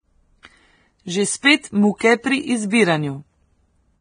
Že spet muke pri izbiranju!